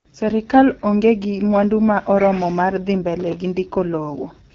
serikal onge ki mwandu ma oromo mar dhi mbele gi ndiko lowo